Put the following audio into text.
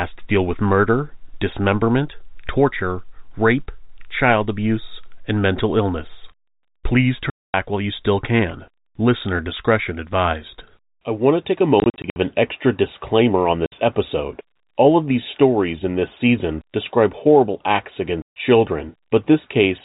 deal with murder, dismemberment, torture, rape, child abuse, and mental illness. Please turn back while you still can. Listener discretion advised. I want to take a moment to give an extra disclaimer on this episode. All of these stories in this season describe horrible acts against children, but this case